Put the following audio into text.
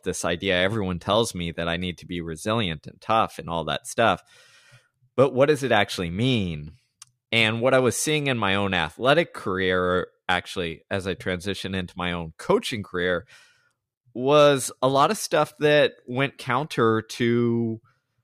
this idea? Everyone tells me that I need to be resilient and tough and all that stuff. But what does it actually mean? And what I was seeing in my own athletic career, actually, as I transitioned into my own coaching career, was a lot of stuff that went counter to